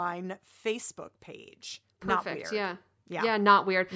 Brookline Facebook page. Perfect. Yeah. Yeah. yeah. not weird.